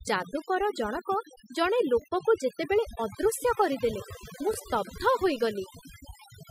ଯାଦୁକର ଜଣକ ଜଣେ ଲୋକକୁ ଯେତେବେଳେ ଅଦୃଶ୍ୟ କରିଦେଲେ, ମୁଁ ସ୍ତବ୍ଧ ହୋଇଗଲି।